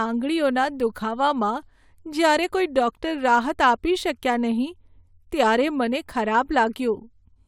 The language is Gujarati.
આંગળીઓના દુખાવામાં જ્યારે કોઈ ડૉક્ટર રાહત આપી શક્યા નહીં, ત્યારે મને ખરાબ લાગ્યું.